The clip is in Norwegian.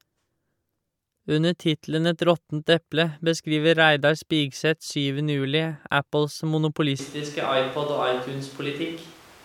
Under tittelen «Et råttent eple» beskriver Reidar Spigseth 7. juli Apples monopolistiske iPod- og iTunes-politikk.